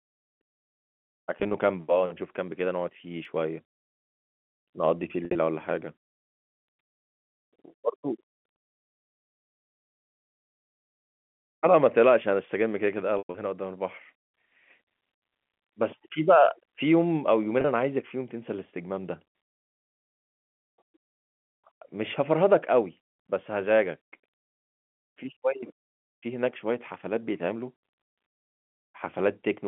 اكنه كامب اه نشوف كامب كده نقعد فيه شويه نقضي فيه ليله ولا حاجه برضو انا ما تقلقش هنستجم كده كده اغلب هنا قدام البحر بس في بقى في يوم او يومين انا عايزك فيهم تنسى الاستجمام ده مش هفرهدك قوي بس هزعجك في شويه في هناك شويه حفلات بيتعملوا حفلات تكنو